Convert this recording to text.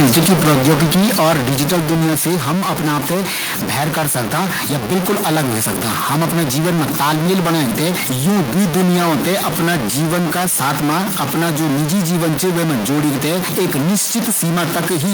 च कि प्रोद्योगिकी और डिजिटल दुनिया से हम अपना आप थें भैर करी सकदां। या बिल्कुल अलग ह्वे सकदां। हम अपना जीवन मा तालमेल बणेक थें यूँ दूयों दुनियाओं थें जीवन का साथ मा अपना निजी जीवन मा जोड़ी थें एक निश्चित सीमाओं तक हीं